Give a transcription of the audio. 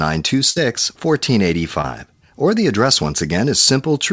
926 1485. Or the address once again is Simple